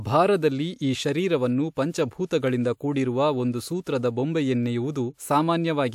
ಭಾರದಲ್ಲಿ ಈ ಶರೀರವನ್ನು ಪಂಚಭೂತಗಳಿಂದ ಕೂಡಿರುವ ಒಂದು ಸೂತ್ರದ ಬೊಂಬೆಯನ್ನೆಯುವುದು ಸಾಮಾನ್ಯವಾಗಿದೆ.